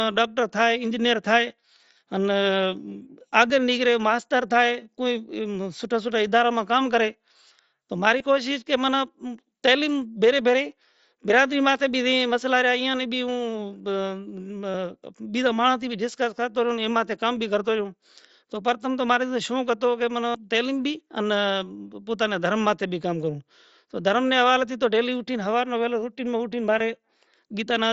ڈاکڑ تھائے اینجینئر تھائے انا آگڑ نکلے ماستر تھائے کوئی سوٹھا سوٹھا ادارہ ما کام کرے تو ماری کوشش کہ من ٹیلنگ بھیرے بھیرے۔ برادری ماتھے بھی رہیئے ایاں بھی تو موں بیجا مانڑس سے بھی ڈیسکس کرتو رہوں نے اینا بھی کام کرتو رھوں۔ تو پرتم تو مارے تے شوق ھتو کہ من ٹیلنگ بھی انا پوتا نا دھرم ماٹے بھی کام کروں تو دھرم نے ھوالے تے ڈیلی اُٹھین ھوار روٹین ما اُٹھین مارے گیتا نا